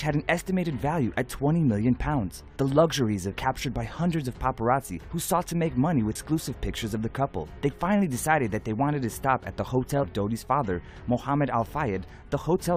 had an estimated value at 20 million pounds. The luxuries of captured by hundreds of paparazzi who sought to make money with exclusive pictures of the couple. They finally decided that they wanted to stop at the hotel of Dodi's father, Mohammed Al Fayed, the Hotel